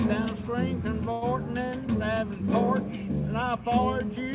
downstream converting and having torch, and I followed you,